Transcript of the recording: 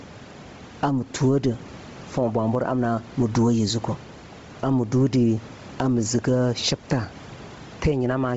a mii thuwoh de foh bwabur amna mii duwo yi zikikoh ami duh dii amii zikke shibtha thii nyina ma